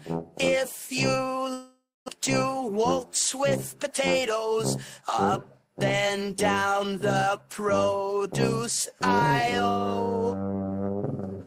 if you to waltz with potatoes, up then down the produce aisle.